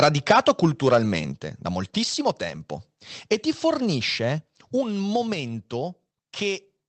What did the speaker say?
radicato culturalmente da moltissimo tempo e ti fornisce un momento che